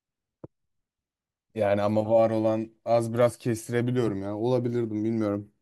Yani ama var olan az biraz kestirebiliyorum ya. Olabilirdim bilmiyorum.